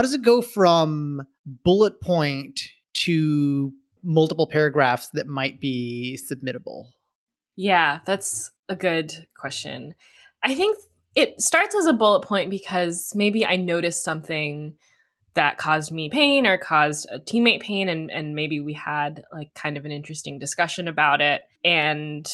does it go from bullet point to multiple paragraphs that might be submittable? Yeah, that's a good question. I think it starts as a bullet point because maybe I noticed something that caused me pain or caused a teammate pain and and maybe we had like kind of an interesting discussion about it and